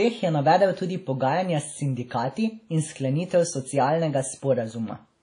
je navedel tudi pogajanja s sindikati in sklenitev socialnega sporazuma.